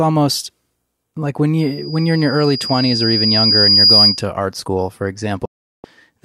almost like when you when you're in your early 20s or even younger and you're going to art school, for example,